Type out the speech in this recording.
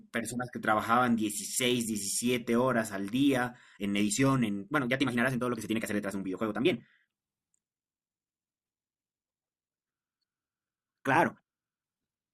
personas que trabajaban 16 17 horas al día en edición, en... Bueno, ya te imaginarás en todo lo que se tiene que hacer detrás de un videojuego también. Claro,